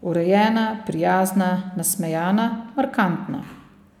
Urejena, prijazna, nasmejana, markantna.